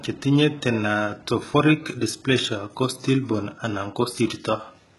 chetinye thanatophoric dysplasia ko stillborn ana ko sirto